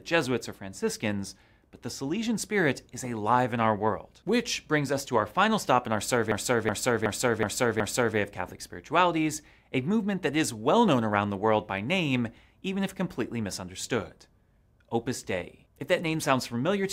Jesuits or Franciscans, but the Salesian spirit is alive in our world. Which brings us to our final stop in our survey of Catholic spiritualities, a movement that is well known around the world by name, even if completely misunderstood. Opus Dei. If that name sounds familiar to